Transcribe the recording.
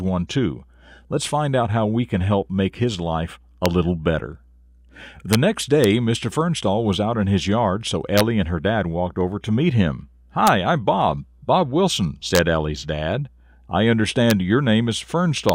one too. Let's find out how we can help make his life a little better. The next day, Mr. Fernstall was out in his yard, so Ellie and her dad walked over to meet him. Hi, I'm Bob. Bob Wilson, said Ellie's dad. I understand your name is Fernstall.